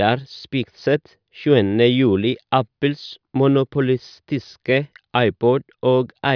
Spigseth 7. juli Apples monopolistiske iPod- og